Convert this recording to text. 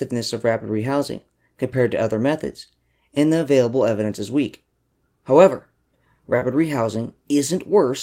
of rapid rehousing compared to other methods, and the available evidence is weak. However, rapid rehousing isn't worse